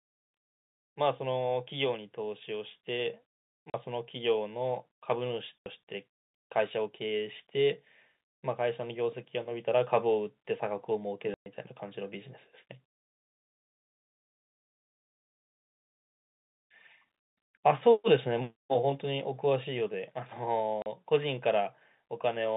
まあその企業に投資をして、まあその企業の株主として会社を経営して、まあ、会社の業績が伸びたら株を売って差額を儲けるみたいな感じのビジネスですね。あ、そうですね。もう本当にお詳しいようで、あのー個人からお金